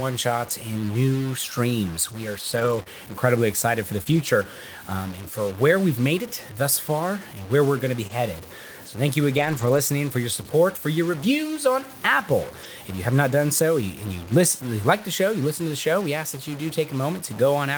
one shots, and new streams. We are so incredibly excited for the future um, and for where we've made it thus far and where we're going to be headed. So, thank you again for listening, for your support, for your reviews on Apple. If you have not done so and you, listen, you like the show, you listen to the show, we ask that you do take a moment to go on